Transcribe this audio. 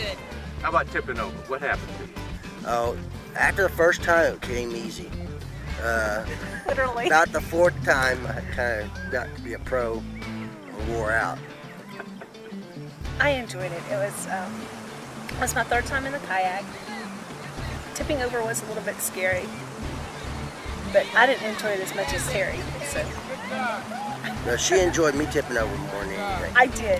good. How about tipping over? What happened to you? Oh, after the first time it came easy. Uh, Literally. About the fourth time I kind of got to be a pro and wore out. I enjoyed it. It was, um, it was my third time in the kayak tipping over was a little bit scary, but I didn't enjoy it as much as Terry. So. No, she enjoyed me tipping over more than anything. I did.